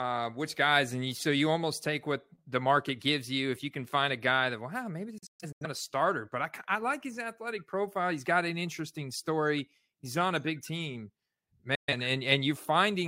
uh, which guys, and you, so you almost take what the market gives you. If you can find a guy that, wow, maybe this guy's not a starter, but I, I like his athletic profile. He's got an interesting story. He's on a big team, man, and and you're finding